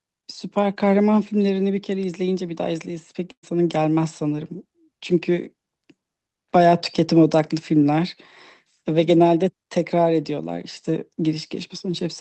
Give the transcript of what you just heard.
Süper kahraman filmlerini bir kere izleyince bir daha izleyesi pek insanın gelmez sanırım. Çünkü bayağı tüketim odaklı filmler ve genelde tekrar ediyorlar. İşte giriş gelişme sonuç hepsi